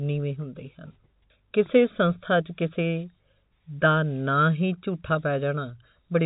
ਨੀਵੇਂ ਹੁੰਦੇ ਹਨ ਕਿਸੇ ਸੰਸਥਾ 'ਚ ਕਿਸੇ ਦਾ ਨਾਂ ਹੀ ਝੂਠਾ ਪੈ ਜਾਣਾ ਬੜੀ